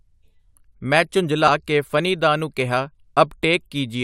ਮੈਂ ਝੁੰਜਲਾ ਕੇ ਫਨੀ-ਦਾ ਨੂੰ ਕਿਹਾ ਅਬ ਟੇਕ ਕੀਜੀਏ.